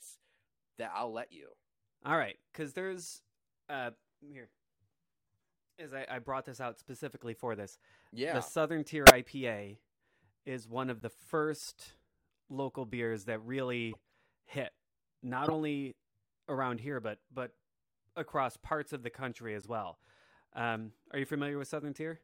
that I'll let you. All right, because there's uh here is I, I brought this out specifically for this. Yeah, the Southern Tier IPA is one of the first local beers that really hit not only around here, but but across parts of the country as well. Um, are you familiar with Southern Tier?